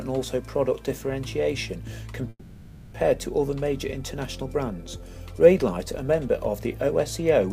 and also product differentiation compared to other major international brands. Raidlight, a member of the OSEO